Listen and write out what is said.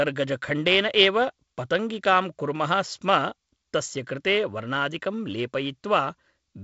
कर्गजखण्डेन एव पतङ्गिकां कुर्मः स्म तस्य कृते वर्णादिकं लेपयित्वा